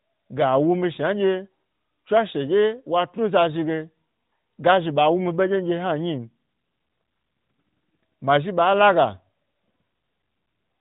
ɗye ga wuni shna nɗye tswashe ɗye wa tnu za zhige ga zhi ɓa wumi ɓeɗyen ɗye hna nyin. Mazhi ɓa laga,